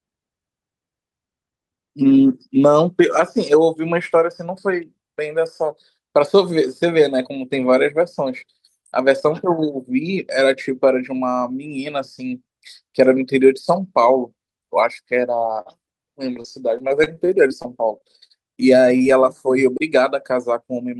Hum, Não, pe- assim, eu ouvi uma história assim, não foi bem dessa. Pra só ver- você ver, né, como tem várias versões. A versão que eu ouvi era tipo, era de uma menina, assim, que era no interior de São Paulo. Eu acho que era. Não lembro a cidade, mas era interior de São Paulo. E aí ela foi obrigada a casar com um homem